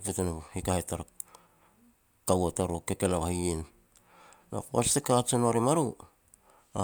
patun hikahet tar kaua tariru, a kekeleo a hihin. Na poaj te kajen ua rim a ru